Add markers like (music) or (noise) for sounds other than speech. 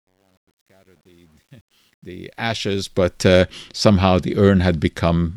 they wanted to scatter the (laughs) the ashes, but uh, somehow the urn had become